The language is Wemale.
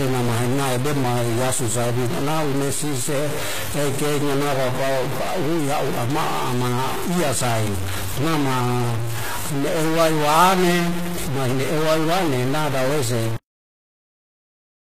namahenai dema'i yasu saem ana unesis se eike nyana fafwawa pa'huya'u ama'a ama iyasai nama ine'e wai wa'ane maine'e wai wane na dawese ena'ama